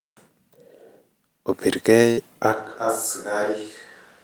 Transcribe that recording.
opirkei ak askarik